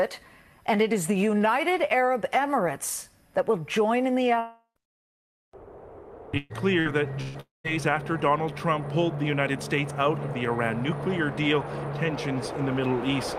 and it is the United Arab Emirates that will join in the It's clear that just days after Donald Trump pulled the United States out of the Iran nuclear deal, tensions in the Middle East